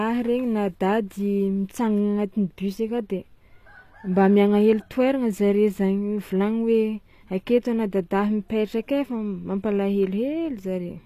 regny na dady mitsangagna agnatin'ny bus aka de mba amiagna hely toeragna zare zagny volagno hoe: aketo anà dada mipetraka ai fa mampalahelo hely zare.